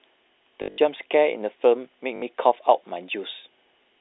the jump scare in the film made me cough out my juice